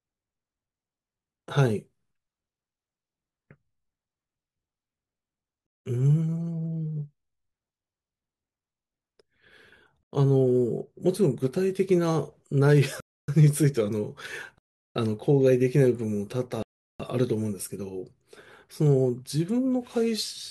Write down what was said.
はい。うーん。あの、もちろん具体的な内容については、あの、あの、口外できない部分も多々あると思うんですけど、その自分の会社